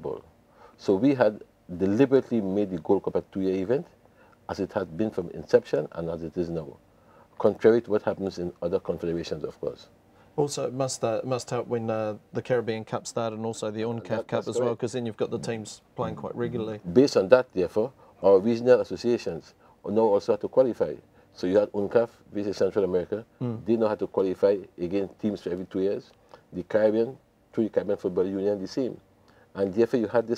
football. So we had deliberately made the Gold Cup a two-year event, as it had been from inception and as it is now, contrary to what happens in other confederations, of course. Also, it must uh, must help when uh, the Caribbean Cup started and also the UNCAF that, Cup as well, because then you've got the teams playing quite regularly. Based on that, therefore, our regional associations now also have to qualify. So you had UNCAF versus Central America. Mm. They now have to qualify against teams for every two years. The Caribbean, through the Caribbean Football Union, the same. And therefore, you had this